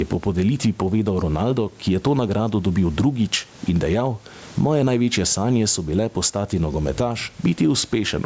je po podelitvi povedal Ronaldo, ki je to nagrado dobil drugič, in dejal: 'Moje največje sanje so bile postati nogometaš, biti uspešen